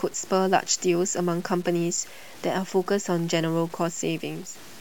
could spur large deals among companies that are focused on general cost savings